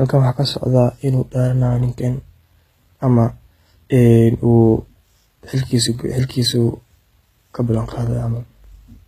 Halkan waxa kasocda inu dharanayan ninkan ama uu xilikisu uu kabalan qaadayo camal